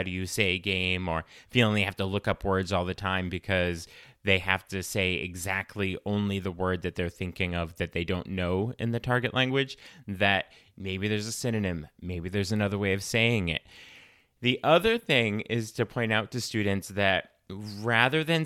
do you say game or feeling they have to look up words all the time because they have to say exactly only the word that they're thinking of that they don't know in the target language. That maybe there's a synonym, maybe there's another way of saying it. The other thing is to point out to students that rather than